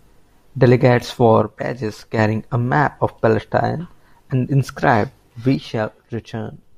Delegates wore badges carrying a map of Palestine and inscribed "We shall return".